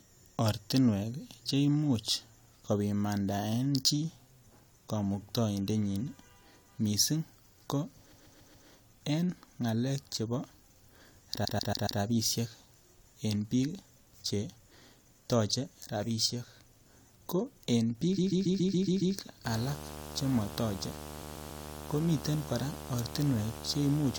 ortinwek che imuch kopimandaen chi komukto indenyin missing ko en ngalek chebo rabishek en biik che toche rabishek ko en biik alak che motoche ko miten koraa ortinwek che imuch